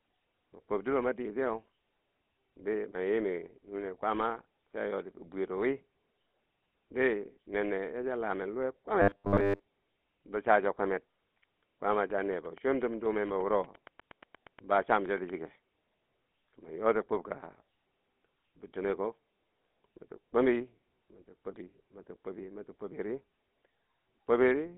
ma kwob dilo ma dii tiyeu. di ma yiimi nune kwaama cha yooti bibwiyero wii, dii nenne ya cha lamen luwe kwamer koni ba chacho kwamer, kwaama cha nebo chwemtum dumem bo wuro ba cham choti chike, ma yooti kwobka bidomeko, miti kwobi miti kwobiri, miti kwobi miti kwobiri, miti kwobori